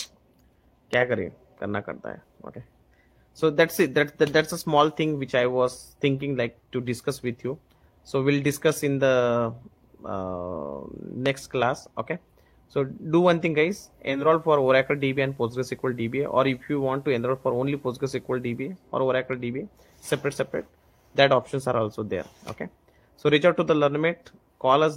क्या करें करना करता है okay so that's it that, that that's a small thing which i was thinking like to discuss with you so we'll discuss in the uh, next class okay so do one thing guys enroll for oracle DB and postgresql DB, or if you want to enroll for only postgresql DB or oracle DB, separate separate that options are also there okay so reach out to the learnomate call us